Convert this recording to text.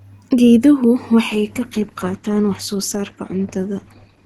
Geeduhu waxay ka qayb qaataan wax soo saarka cuntada.